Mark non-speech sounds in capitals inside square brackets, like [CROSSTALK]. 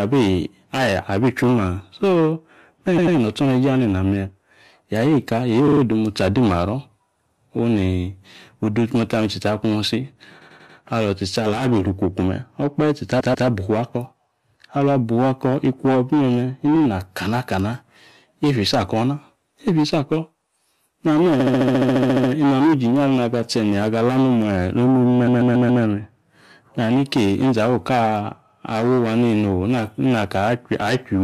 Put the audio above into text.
nabi aya abi ichwi ma so me̱me̱ notsoneje ana meya. Ya yeka yo odemotsi adi maro, oni odemotsi ame tsitsi akung si, alo tsitsi abi isri ikuku me okpahe tsitsi abu ufua ako. Alung abufua ako ikwo bi me̱me̱ inina kana kana, yiefya isi ako̱na, yiefya isi ako̱. Nane̱ inanie uyia inyi alinaga tse neeyi ga la [UNINTELLIGIBLE] nomu imime, me nani ki ni nzahu ka, wowa neyi o naka [HESITATION] achu yiwu